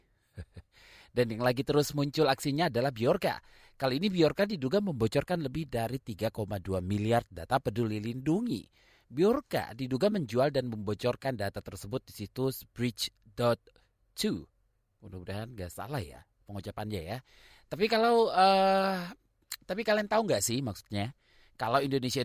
Dan yang lagi terus muncul aksinya adalah Biorka. Kali ini Biorka diduga membocorkan lebih dari 3,2 miliar data peduli lindungi. Biorka diduga menjual dan membocorkan data tersebut di situs bridge.2. Mudah-mudahan nggak salah ya pengucapannya ya. Tapi kalau uh, tapi kalian tahu nggak sih maksudnya? kalau Indonesia